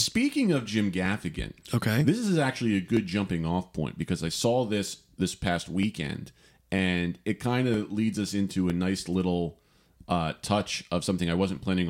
Speaking of Jim Gaffigan, okay, this is actually a good jumping off point because I saw this this past weekend, and it kind of leads us into a nice little uh, touch of something I wasn't planning